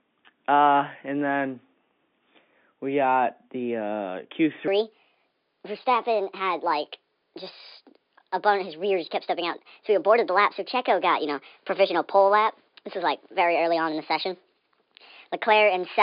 Uh, and then we got the uh, Q3. Verstappen had like just a bun. His rear just kept stepping out, so we aborted the lap. So Checo got you know provisional pole lap. This was like very early on in the session. Leclerc in